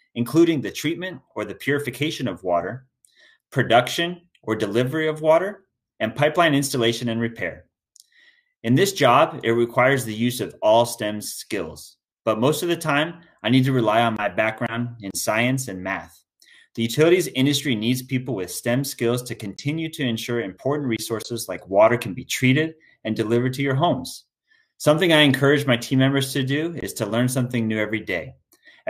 including the treatment or the purification of water, production or delivery of water, and pipeline installation and repair. In this job, it requires the use of all STEM skills, but most of the time, I need to rely on my background in science and math. The utilities industry needs people with STEM skills to continue to ensure important resources like water can be treated and delivered to your homes. Something I encourage my team members to do is to learn something new every day.